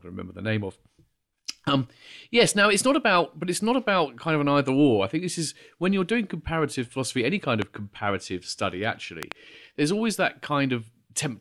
going to remember the name of. Um, yes, now it's not about, but it's not about kind of an either or. I think this is when you're doing comparative philosophy, any kind of comparative study, actually, there's always that kind of